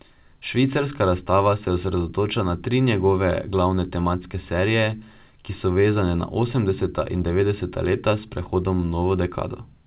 Švicarska razstava se osredotoča na tri njegove glavne tematske serije, ki so vezane na osemdeseta in devetdeseta leta s prehodom v novo dekado.